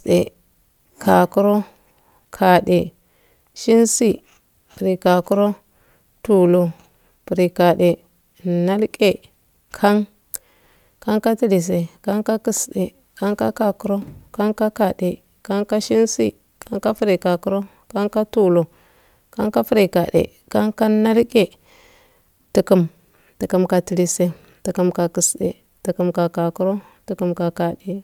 gakuro gade shensi grigakuro tulur gidag nalge kan kanktlise kankakisde knkagukuro kankagadekankashensi kanka grigokuro kanka tulur kankagrigade kankanalge tukum tukumktlise tukumkakiste tukumkagrigokuro tukumka